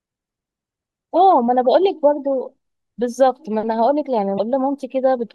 اه ما انا بقول لك برضو بالظبط ما انا هقول لك يعني لما بقول لمامتي كده بتقول